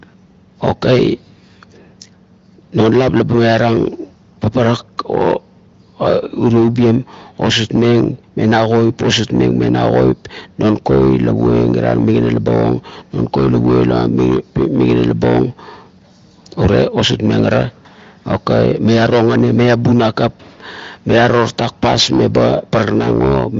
okei non lap la ba mearing paparak urio ubien osutmeng me na koip osutmeng me na koip non koi la puoieng ira migana laba ong non koi la pouieng ira migana laba ong non koi la puoieng ira migana laba ong urie o sutmeng ara okei miaro ngane meabu nakap mearo tatak pas meba paraknang o